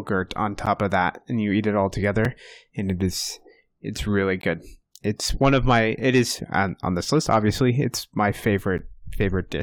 yogurt on top of that, and you eat it all together, and it is it's really good. It's one of my it is on, on this list. Obviously, it's my favorite favorite